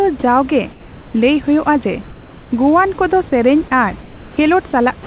ᱫᱚ ᱡᱟᱣᱜᱮ ᱞᱟᱹᱭ ᱦᱳᱭᱳᱜᱼᱟ ᱡᱮ ᱜᱳᱣᱟᱱ ᱠᱚᱫᱚ ᱥᱮᱨᱮᱧ ᱟᱨ ᱠᱷᱮᱞᱳᱰ ᱥᱟᱞᱟᱜ